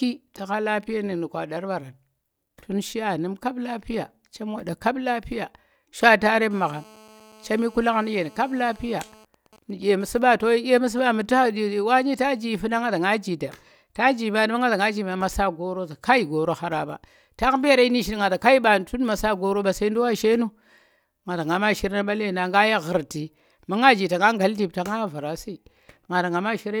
ki tu̱ kha lapiye nu̱ kwaɗar barang tun shi aa nu̱m kap lapiya chem waɗan kap lapiya shwata rem magham chem yi kulang nu̱ yen kap lapiya nu̱ ɗye musu ɓa to yi ɗye musu ɓa wani ta nji funa? nga za nga nji daam, nga nji ma nu̱ma? nga za nga nji ma masa goro nga za kai goro khara nba tang mɓer ye nu̱zhin nga za kai tun masa sai ndu̱k wa shi yenu nga za nga ma shirang ɓa nga yi ghu̱rtu̱ mu nga nji tanga gan nllip ta nga ɓa vara su̱ nga za nga ma shirang